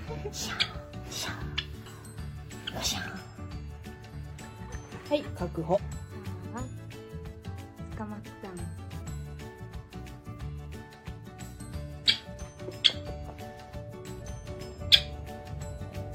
シャンシャンンよしゃんはい確保まった